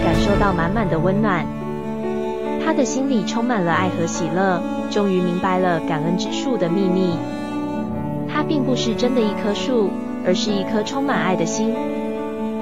感受到满满的温暖。他的心里充满了爱和喜乐，终于明白了感恩之树的秘密。它并不是真的一棵树，而是一颗充满爱的心。